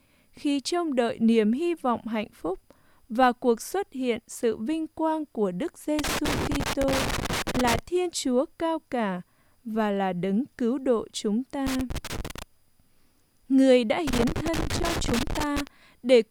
khi trông đợi niềm hy vọng hạnh phúc và cuộc xuất hiện sự vinh quang của Đức Giêsu Kitô là Thiên Chúa cao cả và là đấng cứu độ chúng ta. Người đã hiến thân cho chúng ta để